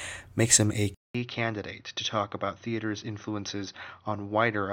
makes him a key candidate to talk about theater's influences on wider